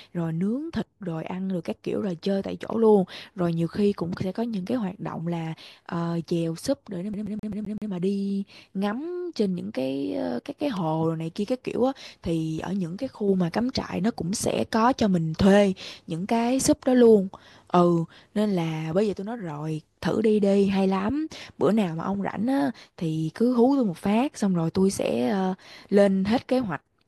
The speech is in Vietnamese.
rồi nướng thịt rồi ăn rồi các kiểu rồi chơi tại chỗ luôn. Rồi nhiều khi cũng sẽ có những cái hoạt động là ờ, chèo súp để mà đi ngắm trên những cái ờ, các cái hồ rồi này kia các kiểu á thì ở những cái khu mà cắm trại nó cũng sẽ có cho mình thuê những cái súp đó luôn. Ừ, nên là bây giờ tôi nói rồi, thử đi đi hay lắm bữa nào mà ông rảnh á thì cứ hú tôi một phát xong rồi tôi sẽ ờ, lên hết kế hoạch